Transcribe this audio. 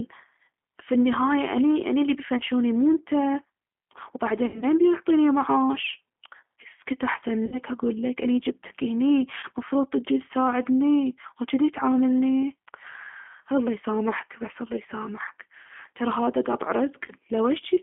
في النهاية اني اللي بيفنشوني مو انته. وبعدين مين بيعطيني معاش؟ اسكت احسن ليك أقول ليك اني جبتك هني، مفروض تجي تساعدني، وجذي تعاملني؟ الله يسامحك بس الله يسامحك. ترا هذا قطع رزق، لويش جذي